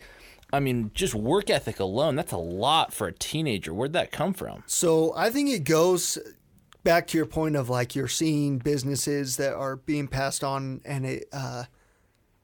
I mean, just work ethic alone, that's a lot for a teenager. Where'd that come from? So I think it goes back to your point of like you're seeing businesses that are being passed on and it, uh,